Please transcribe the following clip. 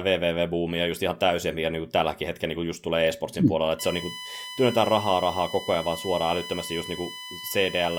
vvv boomia just ihan täysin, mikä niinku tälläkin hetkellä niinku just tulee esportsin mm. puolella, että se on niinku, työnnetään rahaa rahaa koko ajan vaan suoraan älyttömästi just niinku CDL